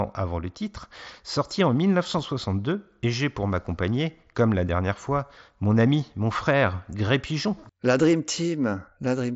avant le titre, sorti en 1962, et j'ai pour m'accompagner, comme la dernière fois, mon ami, mon frère, Gré Pigeon. La Dream Team, la Dream